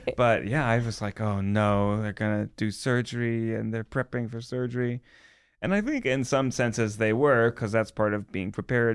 but yeah, I was like, oh no, they're going to do surgery and they're prepping for surgery. And I think in some senses they were because that's part of being prepared,